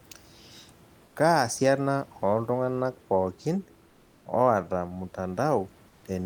Kaa siana ooltung'anak pookin oota mtandao